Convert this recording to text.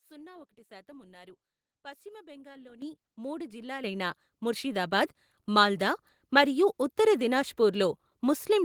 సున్నా ఒకటి శాతం ఉన్నారు, పశ్చిమ బెంగాల్లోని మూడు జిల్లాలైన ముర్షిదాబాద్, మాల్దా మరియు ఉత్తర దినాజ్పూర్ల్లో ముస్లింలు